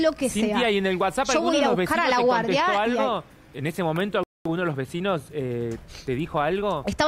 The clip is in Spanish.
lo que sea. y en el WhatsApp yo la Algo? ¿En ese momento alguno de los vecinos eh, te dijo algo? Estaban